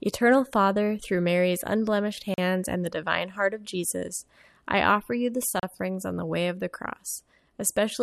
Eternal Father, through Mary's unblemished hands and the divine heart of Jesus, I offer you the sufferings on the way of the cross, especially